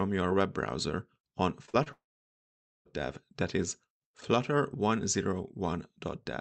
your web browser on flutter101.dev, that is flutter101.dev.